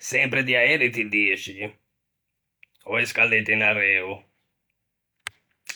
sempre di aeri, ti dixi? Ò e scalette in areo?